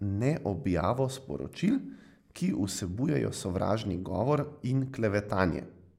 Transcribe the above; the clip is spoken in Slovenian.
neobjavo sporočil, ki vsebujejo sovražni govor in klevetanje.